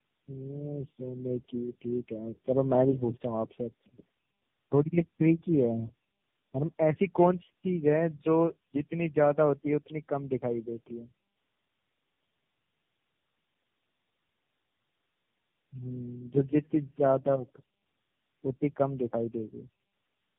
ये सोने की ठीक है चलो मैं भी पूछता हूँ आपसे थोड़ी ये ट्रिकी है मतलब ऐसी कौन सी चीज है जो जितनी ज्यादा होती है उतनी कम दिखाई देती है हम्म, जो जितनी ज्यादा होती है, उतनी कम दिखाई देती है